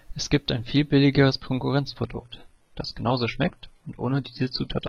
Es gibt ein viel billigeres Konkurrenzprodukt, das genauso schmeckt und ohne diese Zutat